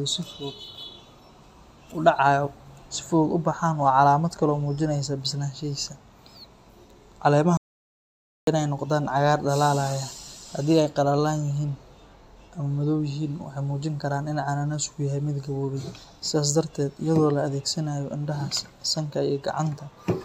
si fudud ku baxaan, waa calaamad kale oo muujinaysa bislaanshihiisa. Caleemaha inay noqdaan cagaar dhalaalaya, haddii ay qallalan yihiin ama madaw yihiin, waxay muujin karaan in cananasku yahay mid gaboobay. Sidaas darteed, iyadoo la adeegsanayo indhaha, sanka, iyo gacanta,